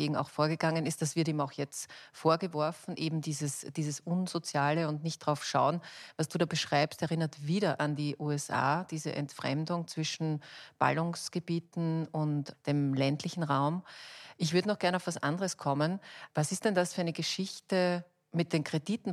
auch vorgegangen ist. Das wird ihm auch jetzt vorgeworfen, eben dieses, dieses Unsoziale und nicht drauf schauen. Was du da beschreibst, erinnert wieder an die USA, diese Entfremdung zwischen Ballungsgebieten und dem ländlichen Raum. Ich würde noch gerne auf was anderes kommen. Was ist denn das für eine Geschichte mit den Krediten